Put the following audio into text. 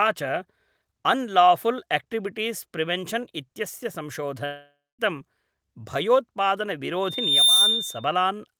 च अन् लाफ़ुल् activities prevention इत्यस्य संशोधनेन सहितं भयोत्पादनविरोधिनियमान् सबलान्